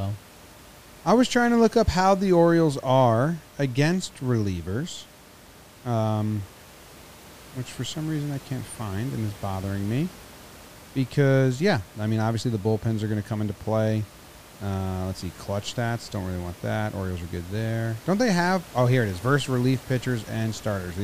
I was trying to look up how the Orioles are against relievers, um, which for some reason I can't find and is bothering me. Because, yeah, I mean, obviously the bullpens are going to come into play. Uh, let's see, clutch stats. Don't really want that. Orioles are good there. Don't they have? Oh, here it is. Versus relief pitchers and starters. The